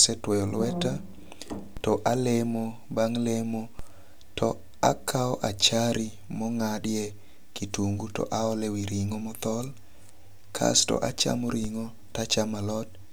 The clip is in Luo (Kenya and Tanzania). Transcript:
twoyo lweta to alemo. Bang' lemo to akawo achari mong'adie kitungu to aole wi ring'o mothol. Kasto achamo ring'o to achamo alot